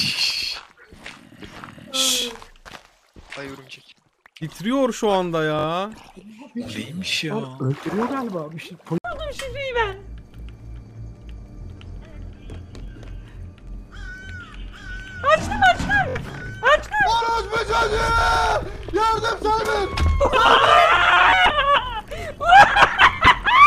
Şşş. Ay örümcek. Titriyor şu anda ya. Neymiş ya? Öldürüyor galiba. Bir şey.